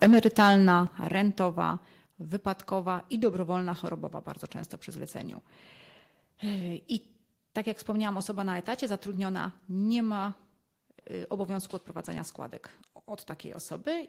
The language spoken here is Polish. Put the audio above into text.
emerytalna, rentowa, wypadkowa i dobrowolna chorobowa, bardzo często przy zleceniu. I tak jak wspomniałam, osoba na etacie zatrudniona nie ma y, obowiązku odprowadzania składek od takiej osoby